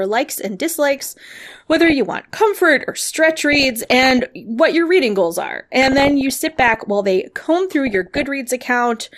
likes and dislikes, whether you want comfort or stretch reads, and what your reading goals are. And then you sit back while they comb through your Goodreads account